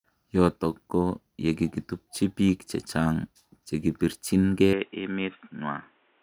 Yotok ko yekikitupji biik chechang chekibirchin gee emet nywa